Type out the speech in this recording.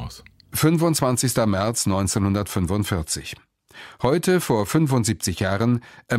25. März 1945. Heute, vor 75 Jahren,